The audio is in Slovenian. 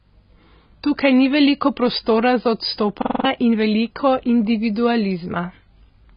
Tukaj ni veliko prostora za odstopanja in veliko individualizma.